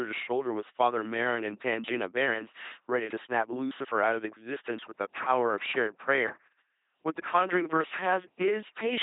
to shoulder with Father Merrin and Tangina Barrons, ready to snap Lucifer out of existence with the power of shared prayer. What the Conjuring verse has is patience,